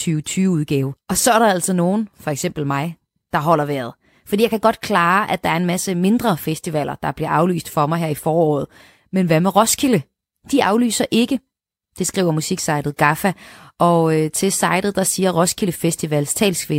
2020-udgave. Og så er der altså nogen, for eksempel mig, der holder vejret. Fordi jeg kan godt klare, at der er en masse mindre festivaler, der bliver aflyst for mig her i foråret. Men hvad med Roskilde? De aflyser ikke. Det skriver musiksitet Gaffa. Og øh, til sitet, der siger Roskilde Festivals talskvinde